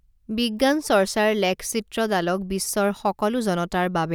বিজ্ঞান চৰ্চাৰ লেখচিত্ৰডালক বিশ্বৰ সকলো জনতাৰ বাবে